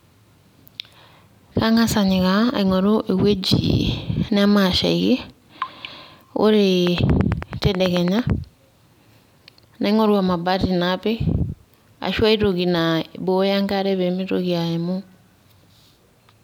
Ang'as anyikaa aing'oru ewueji nemashaiki, Ore tedekenya naing'oru emabati napik, ashu ai toki naiboyo enkare pemitoki aimu.